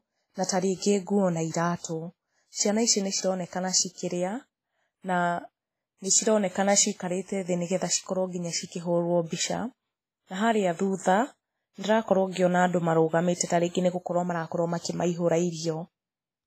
na ta rĩngĩ nguo na iratũ, ciana ici nĩcironekana cikĩrĩa na nĩcronekana cikarĩte thĩ nĩgetha cikorwo nginya cikĩhũrwo mbica, na harĩa thutha ndĩrakorwo ngĩona andũ marũgamĩte ta rĩngĩ nĩgũkorwo marakorwo makĩmaihũra irio.